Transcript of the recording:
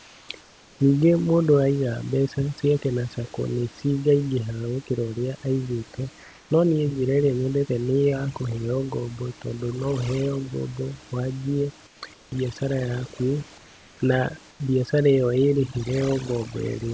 ningĩ mũndũ aiga mbeca ciake na sacco nĩcingaingĩhaga gũkĩra ũrĩa aigĩte no niĩ njĩra nyendete nĩ ya kũheo ngombo tondũ no ũheo ngombo wanjie biacara yaku na biacara ĩyo ĩrĩhĩre ngombo ĩrĩa.